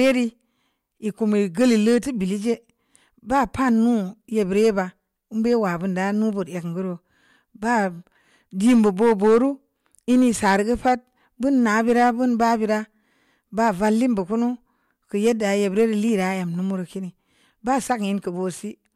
burē rii ek kumu gə lōkutē bii leē je' ba pan nu ye' bure bambeawa bun da nu bōt ngə reu, ba dun bōo bo bo rell hri sər gə pəl bun na bira bun ba bira ba valin bukun ko yeddə ye buri le' ra əm numu reu kiini ba sak in kubu si